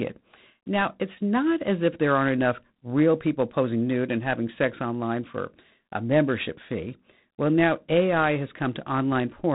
it. Now, it's not as if there aren't enough real people posing nude and having sex online for a membership fee. Well, now AI has come to online porn,